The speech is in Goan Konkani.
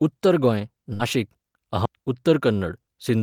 उत्तर गोंय, नाशिक, उत्तर कन्नड,